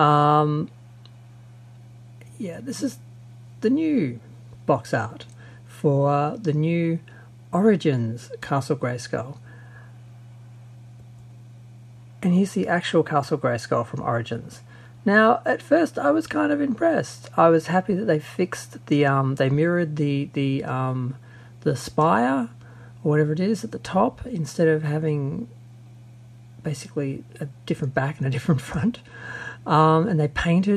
Um, yeah, this is the new box art for the new Origins Castle Grayskull. And here's the actual Castle Grayskull from Origins. Now, at first, I was kind of impressed. I was happy that they fixed the um, they mirrored the the um, the spire or whatever it is at the top instead of having basically a different back and a different front. Um, and they painted